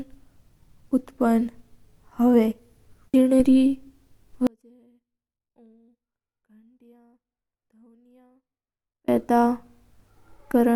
उत्पन्न होई पड़ करण